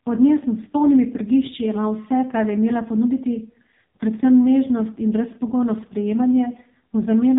Od nje sem s polnimi prgišči jemal vse, kar je imela ponuditi, predvsem nežnost in brezpogojno sprejemanje, v zameno